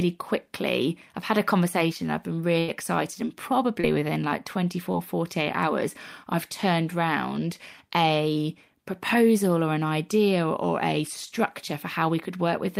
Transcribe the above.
quickly I've had a conversation, I've been really excited and probably within like 24 48 hours I've turned round a proposal or an idea or a structure for how we could work with